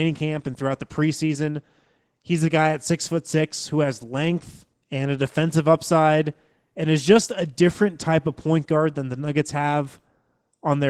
camp and throughout the preseason. He's a guy at six foot six who has length and a defensive upside and is just a different type of point guard than the Nuggets have on their